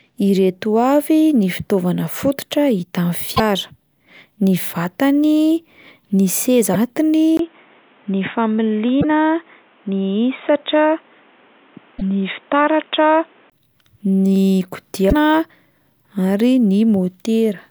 Ireto avy ny fitaovana fototra hita amin'ny fiara: ny vatany, ny seza anatiny, ny familiana, ny hisatra, ny fitaratra, ny kodiarana ary ny môtera.